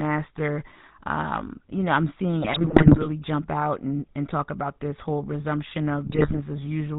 McMaster. Um, you know, I'm seeing everyone really jump out and, and talk about this whole resumption of business as usual.